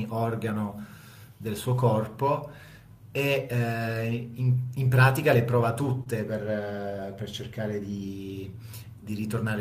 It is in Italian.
organo del suo corpo e eh, in, in pratica le prova tutte per, eh, per cercare di, di ritornare